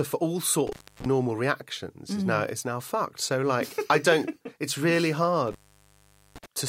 for all sorts normal reactions mm. is now mm-hmm. is now fucked. So like I don't. It's really hard to